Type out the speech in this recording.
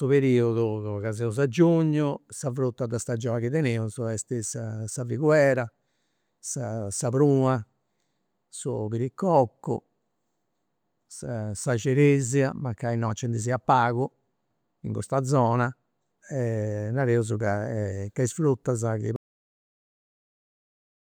periudu chi seus in giugnu, sa fruta de stagioni chi teneus est sa sa figuera, sa sa pruna, su piricoccu, sa sa ceresia, mancai innoi nci ndi siat pagu, in custa zona, nareus ca che is frutas chi